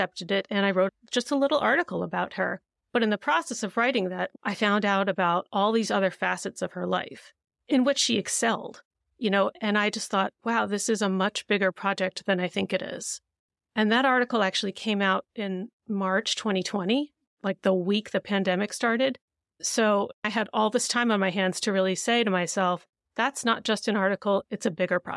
accepted it and I wrote just a little article about her. But in the process of writing that, I found out about all these other facets of her life in which she excelled, you know, and I just thought, wow, this is a much bigger project than I think it is. And that article actually came out in March 2020, like the week the pandemic started. So I had all this time on my hands to really say to myself, that's not just an article, it's a bigger